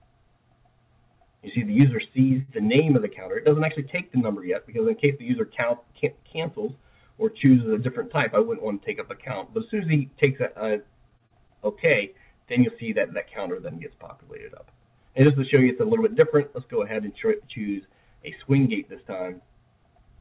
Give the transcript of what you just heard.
You see the user sees the name of the counter. It doesn't actually take the number yet because in case the user count can cancels or chooses a different type, I wouldn't want to take up a count. But as soon as he takes a, a OK, then you'll see that that counter then gets populated up. And just to show you it's a little bit different, let's go ahead and choose a swing gate this time.